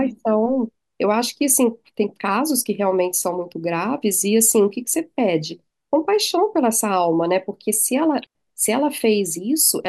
compaixão. Eu acho que, assim, tem casos que realmente são muito graves e, assim, o que que você pede? Compaixão pela essa alma, né? Porque se ela, se ela fez isso,